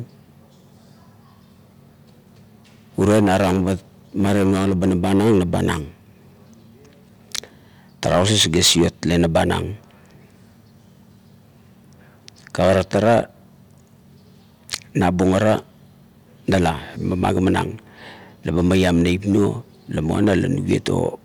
urie narang mane nuang laba nabanang, nabanang. Trausis ga siot la ba nabanang, kagarat ara, nabung ara nala, le ba magimanang la ba meiam neip nuo la muana lo nuviet o